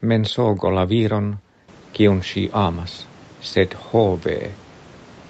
mensogo la viron, kiun ŝi amas; sed ho ve!